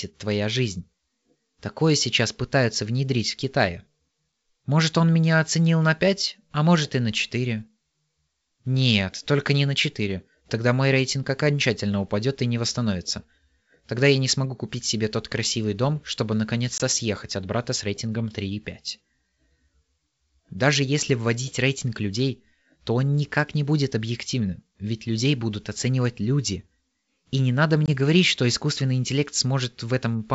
твоя жизнь. Такое сейчас пытаются внедрить в Китае. Может, он меня оценил на 5, а может и на 4. Нет, только не на 4. Тогда мой рейтинг окончательно упадет и не восстановится. Тогда я не смогу купить себе тот красивый дом, чтобы наконец-то съехать от брата с рейтингом 3,5. Даже если вводить рейтинг людей, то он никак не будет объективным, ведь людей будут оценивать люди. И не надо мне говорить, что искусственный интеллект сможет в этом